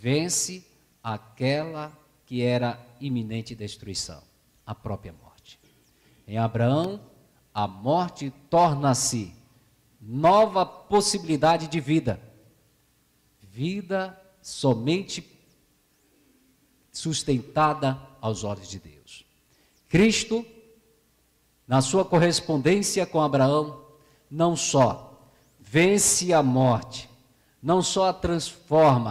vence aquela que era iminente destruição, a própria morte. Em Abraão, a morte torna-se nova possibilidade de vida. Vida somente sustentada aos olhos de Deus. Cristo, na sua correspondência com Abraão, não só vence a morte, não só a transforma,